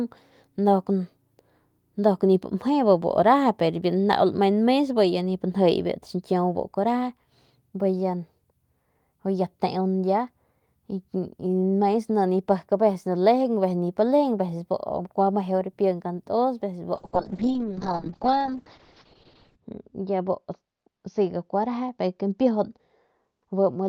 nduk nip mje bi bu reje pero nip nau nip lame nmes bu kuaju reje bi ya teung ya nip rapi bu kuaju ne pero nau lame nmes bi ya nip njiy biu ti xiñkiau y biu nmes ni ni pik lejeng pik nip lejeng meju ripi nkau ntus pik kuaju lamjing njau nkuang biu kampiujun bi